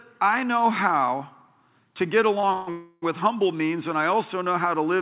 I know how to get along with humble means, and I also know how to live